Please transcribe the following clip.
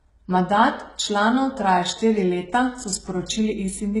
Mandat članov traja štiri leta, so sporočili iz